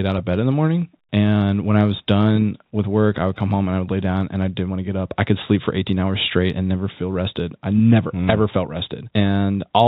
out of bed in the morning. And when I was done with work, I would come home and I would lay down and I didn't want to get up. I could sleep for 18 hours straight and never feel rested. I never, mm. ever felt rested. And all